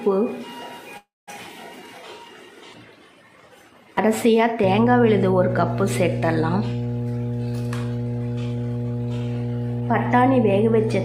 உப்பு அரிசியாக தேங்காய் விழுது ஒரு கப்பு சேர்த்தலாம் பட்டாணி வேக வச்ச தண்ணியை